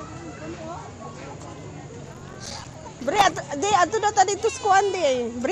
Bre, ato, di, ato na ta dito sa kuan di. Eh.